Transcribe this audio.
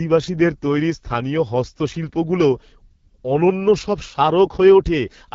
আদিবাসীদের তৈরি স্থানীয় হস্তশিল্পগুলো অনন্য সব স্মারক হয়ে ওঠে